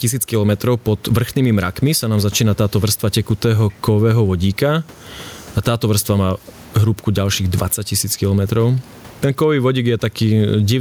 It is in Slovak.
tisíc kilometrov pod vrchnými mrakmi sa nám začína táto vrstva tekutého kového vodíka a táto vrstva má hrúbku ďalších 20 tisíc kilometrov. Ten kový vodík je taký divný,